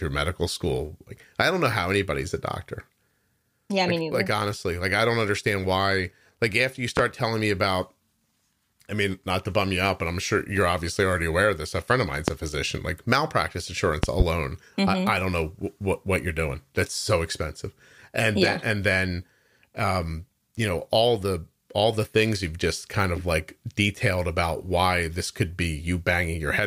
through medical school like I don't know how anybody's a doctor. Yeah, like, me neither. Like honestly, like I don't understand why like after you start telling me about I mean, not to bum you out, but I'm sure you're obviously already aware of this. A friend of mine's a physician. Like malpractice insurance alone, mm-hmm. I, I, don't know what w- what you're doing. That's so expensive, and yeah. then, and then, um, you know, all the all the things you've just kind of like detailed about why this could be you banging your head